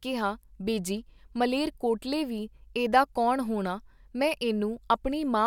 ਕੀਹਾ, ਬੇਜੀ, ਮਲੇਰਕੋਟਲੇ ਵੀ ਇਹਦਾ ਕੌਣ ਹੋਣਾ? ਮੈਂ ਇਹਨੂੰ ਆਪਣੀ ਮਾਂ